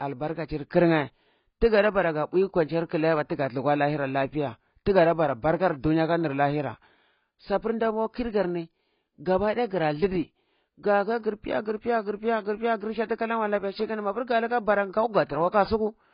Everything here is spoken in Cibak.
albarkacir kirnye ti gada bara albarkacir kirnye ti gada bara ka bui kwaji kilewa tiga dukwa lahira lafiya, tiga bara barkar duniya ka nir lahira sapur nda lwa kiyir gir ni gaba daya gra dluzi kaka gir piya, gir piya, gir piya, gir piya, gi hyati kalani wəi lafiya shikenan mapur ga lika bara ngau ga tira kwa kasuku